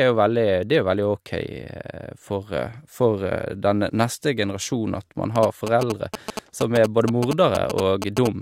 er jo veldig det er jo veldig OK for for den neste generasjonen at man har foreldre som er både mordere og dum.